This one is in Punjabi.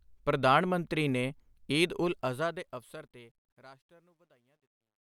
ਪ੍ਰਧਾਨ ਮੰਤਰੀ ਨੇ ਈਦ ਉਲ ਅਜ਼ਹਾ ਦੇ ਅਵਸਰ ਤੇ ਰਾਸ਼ਟਰ ਨੂੰ ਵਧਾਈਆਂ ਦਿੱਤੀਆਂ